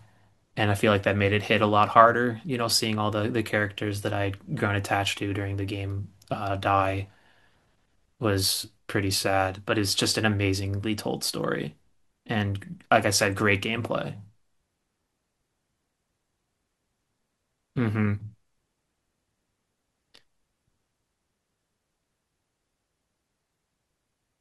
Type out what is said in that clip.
and I feel like that made it hit a lot harder. You know, seeing all the the characters that I'd grown attached to during the game uh, die was pretty sad, but it's just an amazingly told story, and like I said, great gameplay. hmm